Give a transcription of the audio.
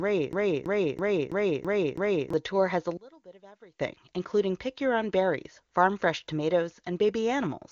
raised. the tour has a little bit of everything, including pick your own berries, farm fresh tomatoes, and baby animals.